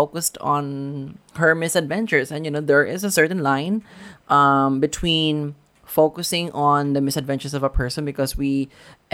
focused on her misadventures. And, you know, there is a certain line um, between focusing on the misadventures of a person because we